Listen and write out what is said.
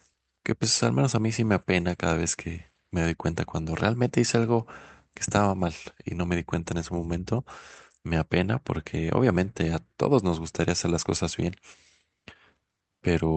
Que pues al menos a mí sí me apena cada vez que me doy cuenta cuando realmente hice algo que estaba mal y no me di cuenta en ese momento. Me apena porque obviamente a todos nos gustaría hacer las cosas bien,